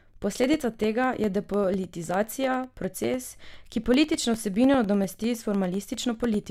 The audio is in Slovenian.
Posledica tega je depolitizacija, proces, ki politično vsebino nadomesti s formalistično politiko.